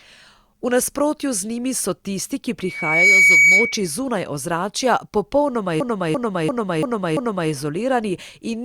V nasprotju z njimi so tisti, ki prihajajo z območij zunaj ozračja, popolnoma izolirani in